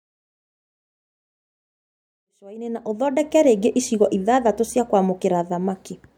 Thondeka icigo ithano cia kwamũkĩra thamaki gĩcũa-inĩ na ũthondeke rĩngĩ icigo ithathatũ cia kwamũkĩra thamaki